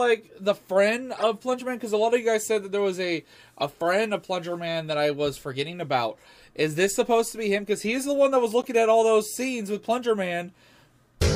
like the friend of Plunger Man? Because a lot of you guys said that there was a a friend of Man that I was forgetting about. Is this supposed to be him? Because he's the one that was looking at all those scenes with Plunger Man.